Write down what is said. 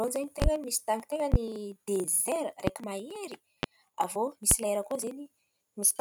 an̈y zen̈y ten̈a misy tan̈y ten̈a ny dezaira araiky mahery. Aviô misy lera koa zen̈y, misy